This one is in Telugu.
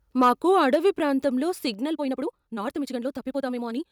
మాకు అడవి ప్రాంతంలో సిగ్నల్ పోయినప్పుడు నార్త్ మిచిగన్లో తప్పిపోతామేమో అని